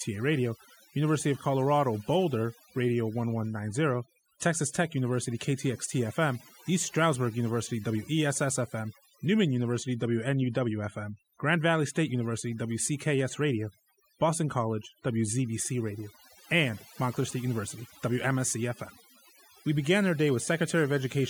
UTA Radio, University of Colorado Boulder Radio 1190, Texas Tech University KTXT FM, East Stroudsburg University WESS FM, Newman University WNUW FM, Grand Valley State University WCKS Radio, Boston College WZBC Radio, and Montclair State University WMSC FM. We began our day with Secretary of Education